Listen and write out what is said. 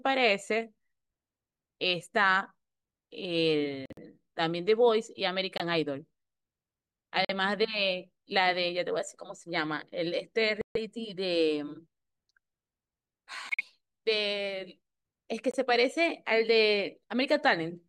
aparece está el, también The Voice y American Idol. Además de la de, ya te voy a decir cómo se llama, el, este reality de Ay, del- es que se parece al de American Talent.